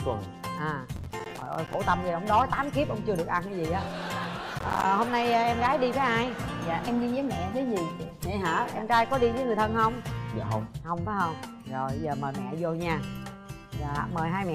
tuần à trời ơi khổ tâm vậy ông đói tám kiếp ông chưa được ăn cái gì á à, hôm nay em gái đi với ai dạ em đi với mẹ cái gì mẹ hả em trai có đi với người thân không dạ không không phải không rồi giờ mời mẹ vô nha dạ mời hai